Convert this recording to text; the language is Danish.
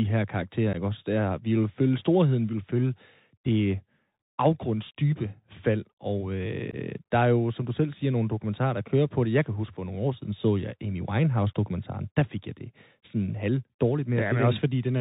her karakterer, ikke også? Der, vi vil følge storheden, vi vil følge det afgrundsdybe fald, og øh, der er jo, som du selv siger, nogle dokumentarer, der kører på det. Jeg kan huske, for nogle år siden så jeg Amy Winehouse-dokumentaren, der fik jeg det sådan halv dårligt med ja, se men den. også fordi den er